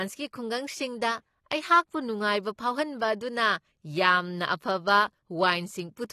ꯐ꯭ꯔꯥꯟꯁꯀꯤ ꯈꯨꯡꯒꯪꯁꯤꯡꯗ ꯑꯩꯍꯥꯛꯄꯨ ꯅꯨꯡꯉꯥꯏꯕ ꯐꯥꯎꯍꯟꯕ ꯑꯗꯨꯅ ꯌꯥꯝꯅ ꯑꯐꯕ ꯋꯥꯏꯟꯁꯤꯡ